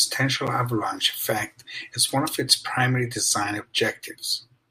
substantial avalanche effect is one of its primary design objectives.